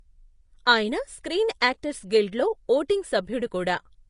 ఆయన screen actors గిల్డ్లో voting సభ్యుడు కూడా.